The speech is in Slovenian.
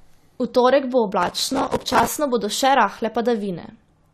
V torek bo oblačno, občasno bodo še rahle padavine.